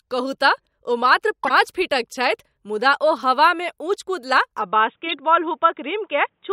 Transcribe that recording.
कहू तँ, ओ मात्र पाँच फीटक छथि मुदा ओ हवामे ऊँच कूदलाह आ बास्केटबॉल हुपक रिमकेँ छू